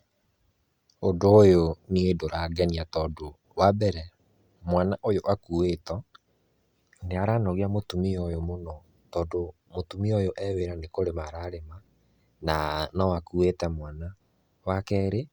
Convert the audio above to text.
Ũndũ ũyũ niĩ ndũrangenia tondũ wa mbere, mwana ũyũ akuitwo, nĩ ara nogia mũtumia ũyũ mũno, tondũ mũtumia ũyũ e wĩra nĩ kũrĩma ararĩma , na no akuĩte mwana. Wa kerĩ,